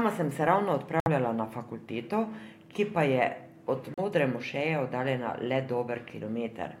sem se ravno odpravljala na fakulteto, ki pa je od Modre mošeje oddaljena le dober kilometer.